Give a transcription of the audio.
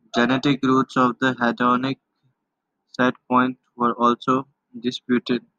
Genetic roots of the hedonic set point are also disputed.